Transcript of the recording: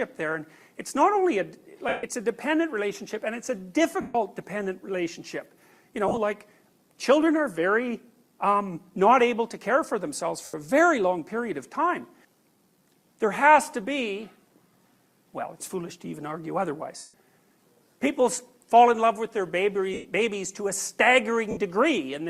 there. And it's not only a, like, it's a dependent relationship, and it's a difficult dependent relationship. You know, like, children are very um, not able to care for themselves for a very long period of time. There has to be, well, it's foolish to even argue otherwise. People's fall in love with their baby, babies to a staggering degree. And the